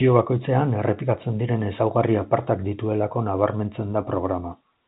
bakoitzean errepikatzen diren ezaugarri apartak dituelako nabarmentzen da programa.